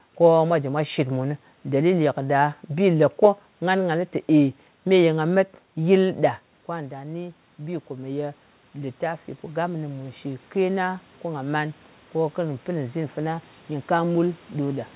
ko mwa jɨ mwa shit mun nɨ. Dalili kɨ ɗa le ko ngan nga lɨ te ey, meye nga met yɨl ɗa kwa nɗa ni bi komeye litafi po gam kɨnɨ mùn shɨ ke na. Ko nga man, ko pɨn nzin fana nyi kam ɓul ɗo ɗa.